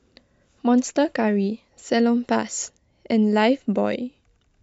Monster Curry Salonpas and Lifebuoy